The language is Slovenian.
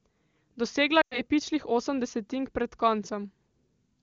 Dosegla je pičlih osem desetink pred koncem!